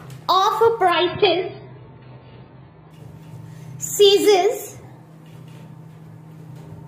of prices ceases